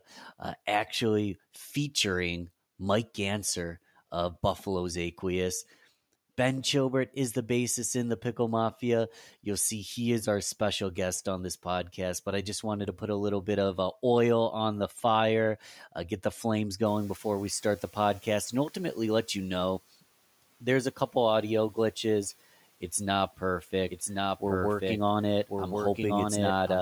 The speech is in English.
uh, actually featuring Mike Gantzer of Buffalo's Aqueous. Ben Chilbert is the bassist in the Pickle Mafia. You'll see he is our special guest on this podcast, but I just wanted to put a little bit of uh, oil on the fire, uh, get the flames going before we start the podcast, and ultimately let you know there's a couple audio glitches. It's not perfect. We're working on it. I'm hoping it's not